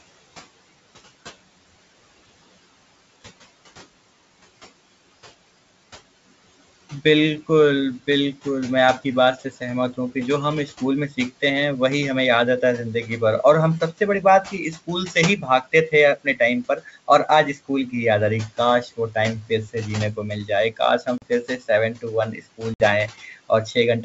बिल्कुल बिल्कुल मैं आपकी बात से सहमत हूँ कि जो हम स्कूल में सीखते हैं वही हमें याद आता है जिंदगी भर और हम सबसे बड़ी बात कि स्कूल से ही भागते थे अपने टाइम पर और आज स्कूल की याद आ रही काश वो टाइम फिर से जीने को मिल जाए काश हम फिर से सेवन टू वन स्कूल जाएं और छह घंटा